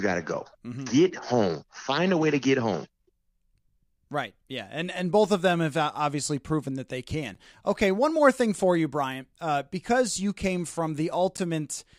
got to go. Mm-hmm. Get home. Find a way to get home. Right. Yeah. And and both of them have obviously proven that they can. Okay. One more thing for you, Bryant. Uh, because you came from the ultimate